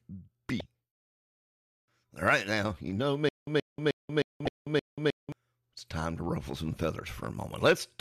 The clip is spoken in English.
be. All right, now, you know me, It's time to ruffle some feathers for a moment. Let's